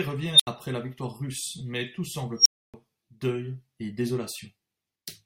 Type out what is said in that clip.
revient après la victoire russe mais tout semble chaos, deuil et désolation.